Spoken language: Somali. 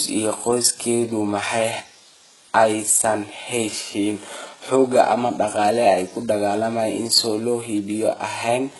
Rose iyo qoyskeedu ma aysan haysan xoog ama dhaqaale ay ku dagaalamaan si loo hubiyo in ay heleen